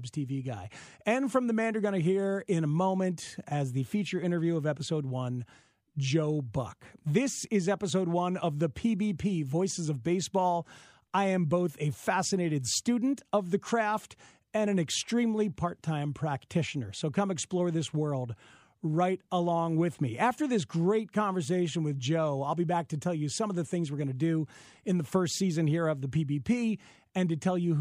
TV guy. And from the man you're going to hear in a moment as the feature interview of episode one, Joe Buck. This is episode one of the PBP Voices of Baseball. I am both a fascinated student of the craft and an extremely part time practitioner. So come explore this world right along with me. After this great conversation with Joe, I'll be back to tell you some of the things we're going to do in the first season here of the PBP, and to tell you